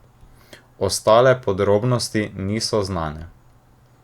Ostale podrobnosti niso znane.